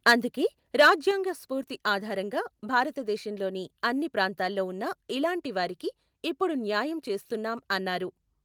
అందుకే, రాజ్యాంగ స్ఫూర్తి ఆధారంగా భారతదేశంలోని అన్నీ ప్రాంతాల్లో ఉన్న ఇలాంటివారికి ఇప్పుడు న్యాయం చేస్తున్నాం అన్నారు.